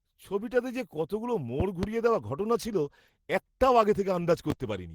ছবিটাতে যে কতগুলো মোড় ঘুরিয়ে দেওয়া ঘটনা ছিল! একটাও আগে থেকে আন্দাজ করতে পারিনি।